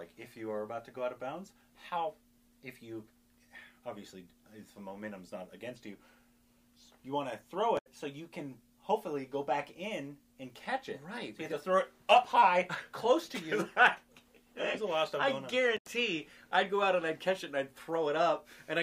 like if you are about to go out of bounds, how if you obviously if the momentum's not against you, you want to throw so you can hopefully go back in and catch it. Right. So you have to throw it up high, close to you. There's a lot of I guarantee I'd go out and I'd catch it and I'd throw it up and I'd